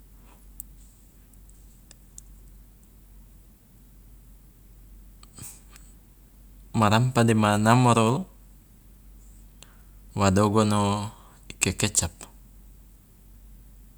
ma rampah dema namoro wa dogono kekecap,